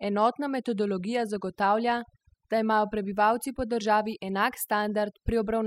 Enotna metodologija zagotavlja, da imajo prebivalci po državi enak standard pri